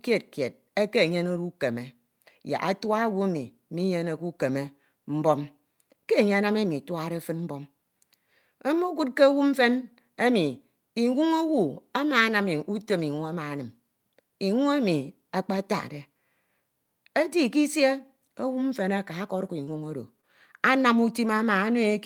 kied kied eke enyenede ukeme yak atua owu emi minyeneke ukeme mbom, mekud ke owu mfen inwoñ owu emi akpatakde. ete ikisie owu mfen ekeduk inwoñ oro, anam utim ama ono e,